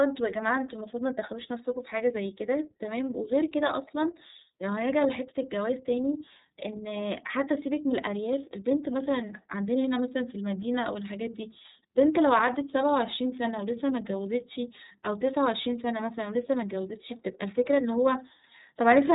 انتوا يا جماعة انتوا المفروض ما تدخلوش نفسكم في حاجة زي كده تمام وغير كده اصلا لو هنرجع لحتة الجواز تاني ان حتى سيبك من الارياف البنت مثلا عندنا هنا مثلا في المدينة او الحاجات دي بنت لو عدت 27 سنة ولسه ما اتجوزتش او 29 سنة مثلا ولسه ما اتجوزتش بتبقى الفكرة ان هو طب هنفرح